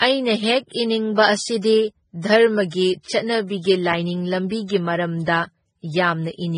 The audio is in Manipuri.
ꯑꯩꯅ ꯍꯦꯛ ꯏꯅꯤꯡꯕ ꯑꯁꯤꯗꯤ ꯙꯔꯃꯒꯤ ꯆꯠꯅꯕꯤꯒꯤ ꯂꯥꯏꯅꯤꯡ ꯂꯝꯕꯤꯒꯤ ꯃꯔꯝꯗ ꯌꯥꯝꯅ